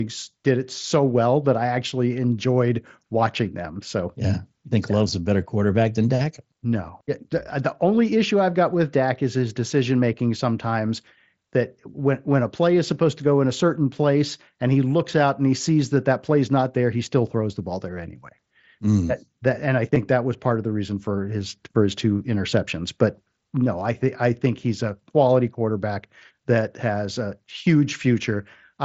did it so well that I actually enjoyed watching them. So yeah. You think yeah. Love's a better quarterback than Dak? No. The, the only issue I've got with Dak is his decision making sometimes that when when a play is supposed to go in a certain place and he looks out and he sees that that play's not there, he still throws the ball there anyway. Mm. That, that, and I think that was part of the reason for his for his two interceptions. But no, I think I think he's a quality quarterback that has a huge future. I